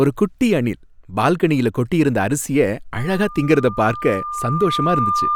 ஒரு குட்டி அணில் பால்கனியில கொட்டியிருந்த அரிசிய அழகா திங்கிறத பார்க்க சந்தோஷமா இருந்துச்சு.